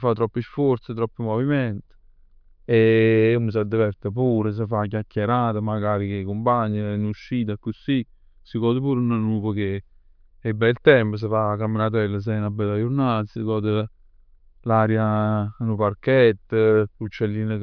fa troppi sforzi, troppi moviment. E uno s'addiverte pure, s' fa 'a chiacchierata magari cu 'e cumpagn, n'uscita accussì. Si gode pure nu poc 'e 'e bel tempo. S' fa 'na camminatell se è 'na bella jurnat. Si gode l'aria d' 'o parchett, l'uccellino